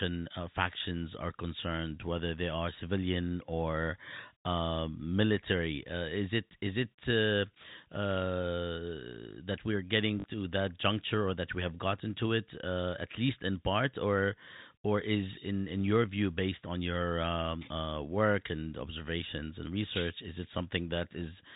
uh, factions are concerned, whether they are civilian or uh, military? Uh, is it is it uh, uh, that we're getting to that juncture, or that we have gotten to it uh, at least in part, or or is in in your view, based on your um, work and observations and research, is it something that is